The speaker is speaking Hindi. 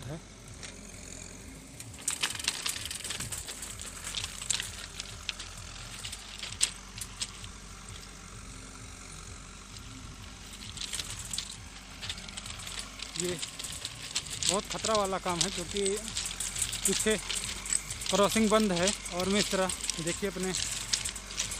है ये बहुत खतरा वाला काम है क्योंकि पीछे क्रॉसिंग बंद है और मैं इस तरह देखिए अपने